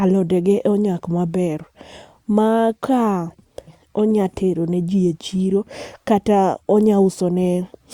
alode ge onyak maber ma ka onya tero ne jii e chiro kata onya uso ne